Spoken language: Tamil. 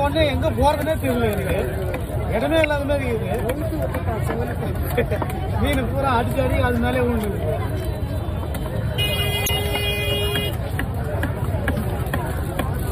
உடனே எங்கே போகிறதுனே தெரியல எனக்கு இடமே இல்லாத மாதிரி மீன் பூரா அடிச்சாடி அது மேலே உண்டு